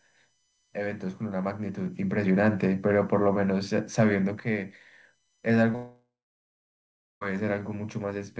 eventos con una magnitud impresionante, pero por lo menos sa- sabiendo que es algo puede ser algo mucho más